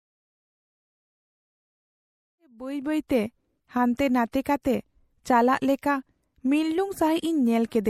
ᱩᱢᱮᱨᱟᱱ ᱠᱚᱠᱚᱭ ᱡᱩᱜᱤ ᱦᱚᱞᱟ ᱰᱟᱦᱟᱨ ᱨᱮ ᱵᱟᱹᱭ ᱵᱟᱹᱭᱛᱮ ᱦᱟᱱᱛᱮ ᱱᱟᱛᱮ ᱠᱟᱛᱮ ᱪᱟᱞᱟᱜ ᱞᱮᱠᱟ ᱢᱤᱨᱞᱩᱝ ᱥᱟᱹᱦᱤᱡ ᱤᱧ ᱧᱮᱞ